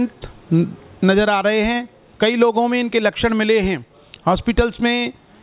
patient नज़र आ रहे हैं कई लोगों में इनके लक्षण मिले हैं हॉस्पिटल्स में